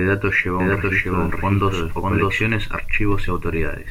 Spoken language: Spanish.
datos lleva un registro de fondos o colecciones, archivos y autoridades.